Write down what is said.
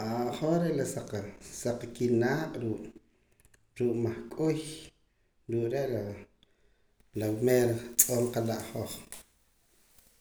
hoj re' la sa qa sa qakinaq' ruu' mahk'uy ruu' re' la mero tz'oo' nqa'laa' hoj.